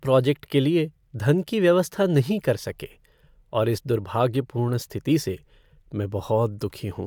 Project के लिए धन की व्यवस्था नहीं कर सके और इस दुर्भाग्यपूर्ण स्थिति से मैं बहुत दुखी हूँ।